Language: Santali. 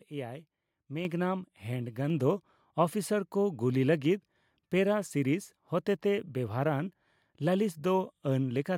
ᱮᱭᱟᱭ ᱼᱢᱮᱜᱽᱱᱟᱢ ᱦᱮᱱᱰᱜᱟᱱᱫᱚ ᱚᱯᱷᱤᱥᱟᱨ ᱠᱚ ᱜᱩᱞᱤ ᱞᱟᱹᱜᱤᱫ ᱯᱮᱹᱨᱟᱥᱤᱨᱤᱥ ᱦᱚᱛᱮᱛᱮ ᱵᱮᱣᱦᱟᱨᱟᱱ ᱞᱟᱞᱤᱥᱫᱚ ᱟᱹᱱ ᱞᱮᱠᱟᱛᱮ